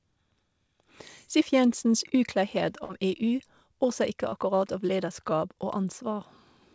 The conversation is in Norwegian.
Siv Jensens uklarhet om EU oser ikke akkurat av lederskap og ansvar.